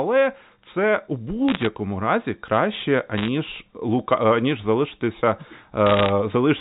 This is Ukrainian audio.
Але це у будь-якому разі краще, аніж Лука, е, ніж залишитися е, залишиться